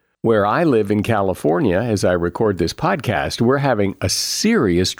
Where I live in California, as I record this podcast, we're having a serious